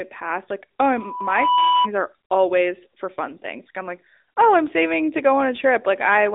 past, like, oh, my savings are always for fun things. Like I'm like, oh, I'm saving to go on a trip. Like I